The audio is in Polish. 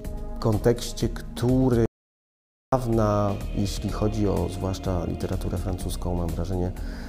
kontekście, który niedawna, jeśli chodzi o zwłaszcza literaturę francuską, mam wrażenie,